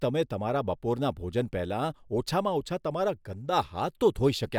તમે તમારા બપોરના ભોજન પહેલાં ઓછામાં ઓછા તમારા ગંદા હાથ તો ધોઈ શક્યા